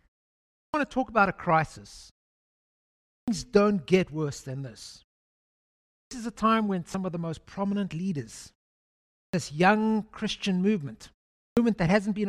want to talk about a crisis. Things don't get worse than this. is a time when some of the most prominent leaders this young Christian movement, movement that hasn't been